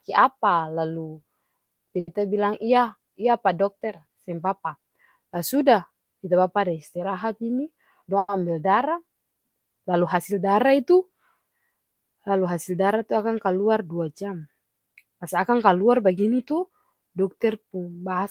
apa, lalu lalu beta bilang iya iya pa dokter seng papa, lah suda beta bapa ada istirahat ini dong ambel dara, lalu hasil dara itu, lalu hasil dara itu akang kaluar dua jam, pas akang kaluar bagini to dokter pung bahasa